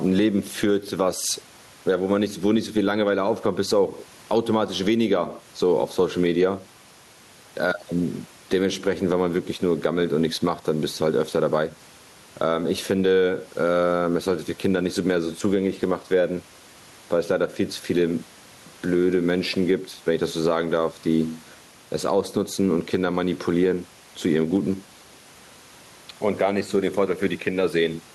ein Leben führt, was ja, wo man nicht wo nicht so viel Langeweile aufkommt, bist du auch automatisch weniger so auf Social Media. Ähm, dementsprechend, wenn man wirklich nur gammelt und nichts macht, dann bist du halt öfter dabei. Ähm, ich finde, ähm, es sollte für Kinder nicht so mehr so zugänglich gemacht werden, weil es leider viel zu viele blöde Menschen gibt, wenn ich das so sagen darf, die es ausnutzen und Kinder manipulieren zu ihrem Guten und gar nicht so den Vorteil für die Kinder sehen.